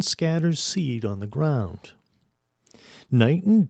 scatters seed on the ground. Night and